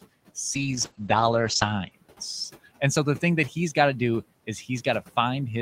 sees dollar signs. And so the thing that he's got to do is he's got to find his